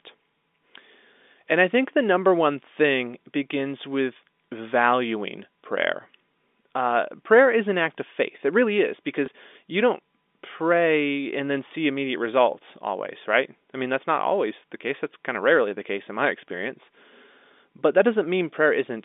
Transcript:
And I think the number one thing begins with valuing prayer. Uh, prayer is an act of faith. It really is, because you don't pray and then see immediate results always, right? I mean, that's not always the case. That's kind of rarely the case in my experience. But that doesn't mean prayer isn't